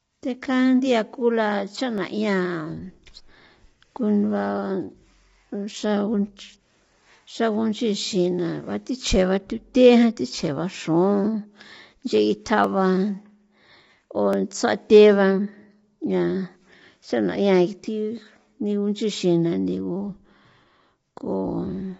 Teka nthia kula cha'na 'ian ku nua uxa ngu xra nguchixina ba thichjeba thutheja thi chjeba xrun nchegi thaba o tsua' theba yaa xana yaa thi ni gunchixina ni gu